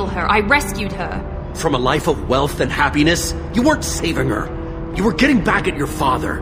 her, I rescued her. From a life of wealth and happiness, you weren't saving her. You were getting back at your father.